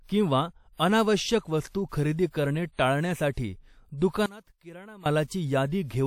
किंवा अऩावश्यक वस्तू खरेदी करणे टाळण्यासाठी दुकानात किराणामालाची यादी घेऊन